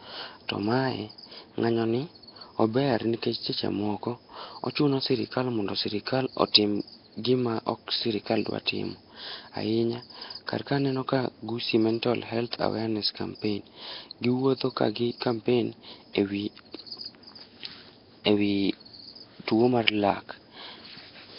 to mae, ng'anyo ni ober nikech seche moko ochuno sirkal mondo sirkal otim gima sirkal ok dwa timo ahinya karka aneno ka Gusii mental health awareness campaign. Giwuotho ka gi kampen ewi, ewi tuo mar lak